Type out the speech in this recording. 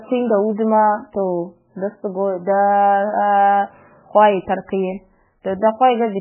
kwinda kaude to da sugoda hwaya tar kayan to da hwaygabitar